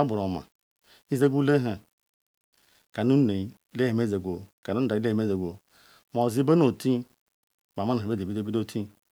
buruoma izique nhe, kanu nneyi lee hameziqwoo kanu ndayi lee hameziquoo mozi beneotuyi ba maru hameziquoo mozi beneotuyi bamara nhe beyebidotuyi